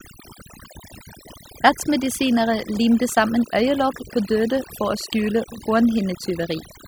Rettsmedisinere limte sammen øyelokk på døde for å skjule hornhinnetyveri.